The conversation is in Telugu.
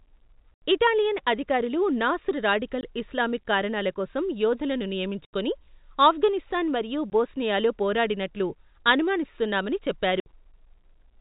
ఇటాలియన్ అధికారులు నాస్ర్ రాడికల్ ఇస్లామిక్ కారణాల కోసం యోధులను నియమించుకొని, ఆఫ్ఘనిస్తాన్ మరియు బోస్నియాలో పోరాడినట్లు అనుమానిస్తున్నామని చెప్పారు.